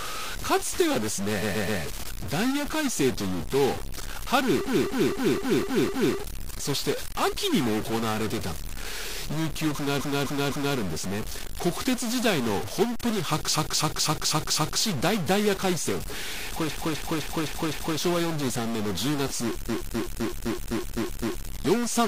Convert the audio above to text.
かつてはですねダイヤ改正というと春そして秋にも行われてたという記憶があるんですね国鉄時代の本当に白紙大ダイヤ改正これ昭和43年の10月43